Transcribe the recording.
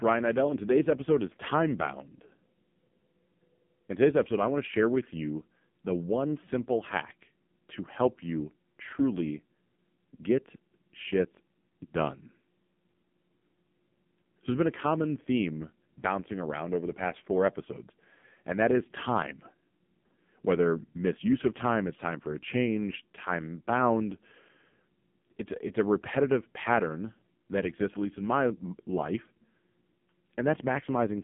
Ryan Idell, and today's episode is time bound. In today's episode, I want to share with you the one simple hack to help you truly get shit done. So there's been a common theme bouncing around over the past four episodes, and that is time. Whether misuse of time, it's time for a change, time bound. It's, it's a repetitive pattern that exists, at least in my life, and that's maximizing